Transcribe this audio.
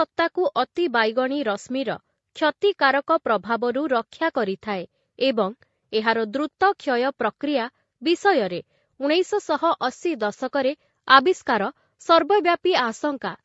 ଜୀବସତ୍ତାକୁ ଅତିବାଇଗଣି ରଶ୍ମିର କ୍ଷତିକାରକ ପ୍ରଭାବରୁ ରକ୍ଷା କରିଥାଏ ଏବଂ ଏହାର ଦ୍ରୁତ କ୍ଷୟପ୍ରକ୍ରିୟା ବିଷୟରେ ଉଣେଇଶଶହ ଅଶୀ ଦଶକରେ ଆବିଷ୍କାର ସର୍ବବ୍ୟାପୀ ଆଶଙ୍କା